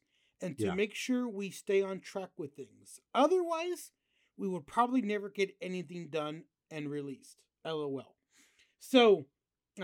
and to yeah. make sure we stay on track with things. Otherwise, we would probably never get anything done and released. LOL. So,